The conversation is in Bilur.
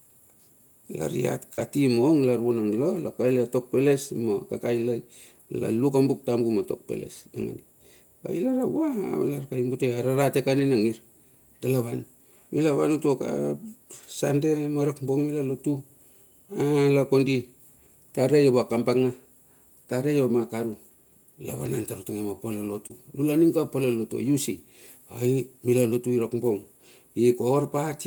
Ailar i hat kati mong ilar la lakaile a tok peles ma kakailai, la luk a buk tambu ma tok peles nangandi, ai lala kua ai butei a rarate ka nina ngir. Dalavan, mila van utua ai sande ma rakbong mila lotu. Ai lakondi, tare iova kambanga, tare ioma karu, lavan tar utinge ma pala lotu. Nila ning ka pala lotu a u. C. Aimila lotu irakbong.